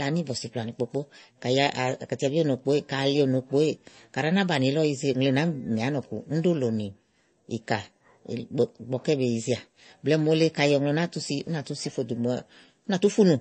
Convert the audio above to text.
la níìbɔ̀sì kplà ìkpokpò. kayi àkàtiabi ò no kpo ééè, ali ò no kpo èéè, kaɖi á ná banìi elí ɔwɔ yize ùŋle wèe nàáa mi ŋè ánɔ̀kuù; úni ɖí òlò nìkà ígbɔké be yizeà blɛ̀ɛ mòole kayi ùŋò lɔ nàáa tu si, ú nà tú si fò dò ìgbè ú nà tú funù